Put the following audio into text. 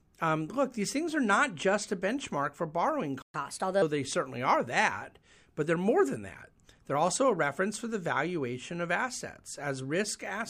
Um, look, these things are not just a benchmark for borrowing cost, although they certainly are that, but they're more than that. They're also a reference for the valuation of assets, as risk